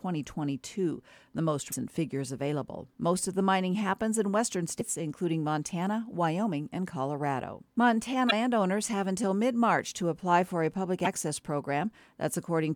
2022, the most recent figures available. Most of the mining happens in western states, including Montana, Wyoming, and Colorado. Montana landowners have until mid March to apply for a public access program. That's according